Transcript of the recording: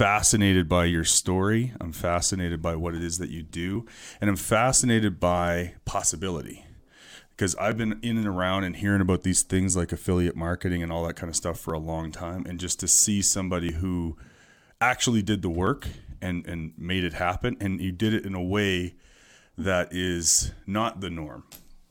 fascinated by your story. I'm fascinated by what it is that you do, and I'm fascinated by possibility because I've been in and around and hearing about these things like affiliate marketing and all that kind of stuff for a long time, and just to see somebody who actually did the work and and made it happen and you did it in a way that is not the norm